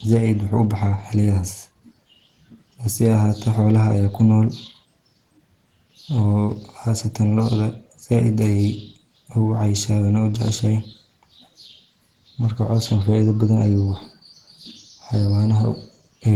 xitaa dadka. Marka hore, cawska waa cunto asaasi ah